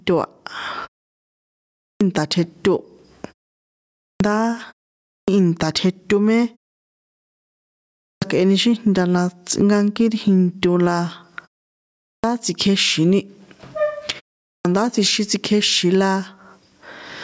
a, ti nṭa̱ tjeto, ndáa, ti ìnṭa̱ tjeto mé tsakꞌeni xíjnta la tsꞌinkankí ri jinto la, ndá tsikjèxini, a̱ndá tsjixin tsikjèxin la,